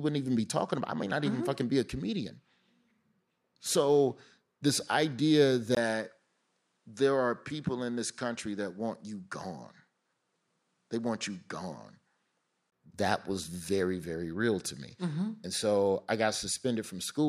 wouldn't even be talking about. I may not even mm-hmm. fucking be a comedian. So this idea that there are people in this country that want you gone. They want you gone. That was very, very real to me. Mm-hmm. And so I got suspended from school